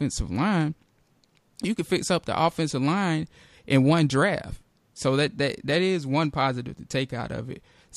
offensive line. You can fix up the offensive line in one draft, so that that that is one positive to take out of it.